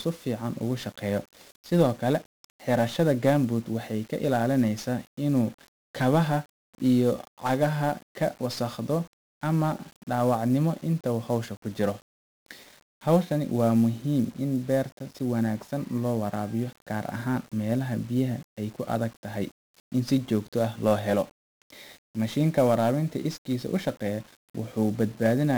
si fiican ugu shaqeeyo. Sidoo kale, xirashada gumboots waxay ka ilaalinaysaa inuu kabaha iyo cagaha ka wasakhdo ama dhaawacmo inta uu hawsha ku jiro. Hawshan ayaa muhiim u ah in beeraha si wanaagsan loo waraabiyo, gaar ahaan meelaha biyaha ay ku adag tahay in si joogto ah loo helo. Mashiinka waraabinta iskiis u shaqeeya wuxuu badbaadiyaa